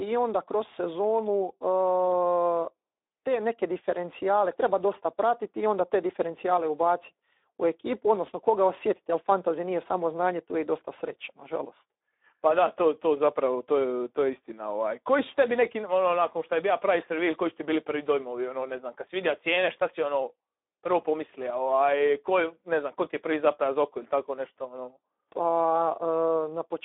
i onda kroz sezonu te neke diferencijale treba dosta pratiti i onda te diferencijale ubaciti u ekipu, odnosno koga osjetiti, jer fantazi nije samo znanje, tu je i dosta sreće, nažalost. Pa da, to, to zapravo, to je, to je istina. Ovaj. Koji su tebi neki, ono, nakon što je bio price reveal, koji su ti bili prvi dojmovi, ono, ne znam, kad si vidio cijene, šta si, ono, prvo pomislio, ovaj, ko, ne znam, ko ti je prvi zapeo za oko ili tako nešto, ono? Pa, e, na